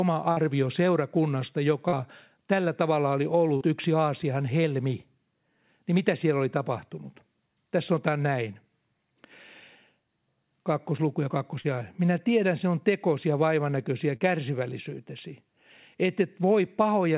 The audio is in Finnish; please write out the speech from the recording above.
oma arvio seurakunnasta, joka tällä tavalla oli ollut yksi Aasian helmi, niin mitä siellä oli tapahtunut? Tässä sanotaan näin kakkosluku ja kakkosia. Minä tiedän sinun tekosi ja vaivannäköisiä kärsivällisyytesi. Et, et voi pahoja